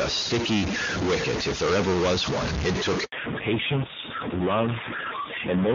a sticky, wicket, if there ever was one. It took patience, love, and most